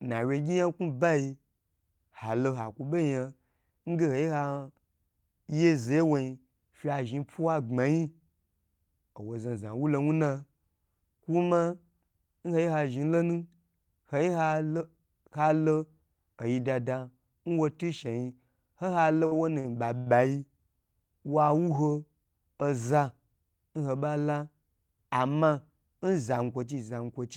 na wye gyi yaku bayi halo hakubo yan nge hoya haye zaye wo yin fye zhi fiwa gbmayi owa zaza wulo wuna kuma ohoye hazhi lomu halo oyidada nwa otisheyi wawu ho oza nho bala ama n zankwochi zan kwachi